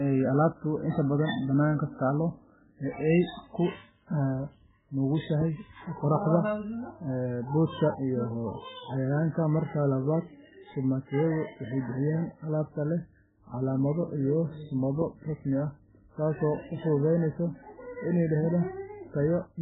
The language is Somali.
ay alaabtu inta badan bannaanka taallo oo ay u nugushahay qorraxda, boodhka iyo cayayaanka. Marka labaad, supermarket-yadu waxay bixiyaan alaab leh calaamado iyo summado rasmi ah, taas oo fududeysa in la helo tayo